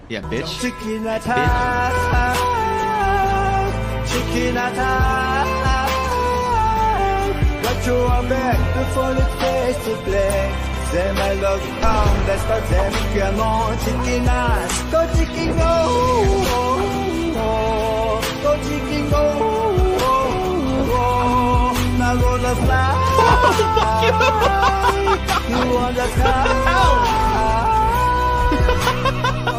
Yeah, bitch. Chicken That's bitch. Chicken attack. But you are back before the face to play. Them I look on, that's for them. Come on, chicken ass. Go chicken go. Go chicken go. Now go the fly. you on the sky.